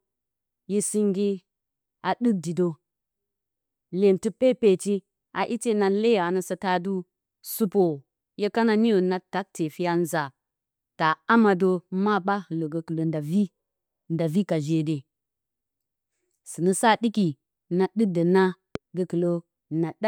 yǝ sɨngi a ɗɨk di dǝ, lyentɨ pepeti a ite na leyo a nǝ satǝ atɨ, supo, hye kana niyo na tak tefi a nza, taa ama dǝ ma ɓa ɨllǝ gǝkɨlǝ nda vi nda vi ka je de. Sɨnǝ sa ɗɨki na ɗɨk dǝ na gǝkɨlǝ na ɗa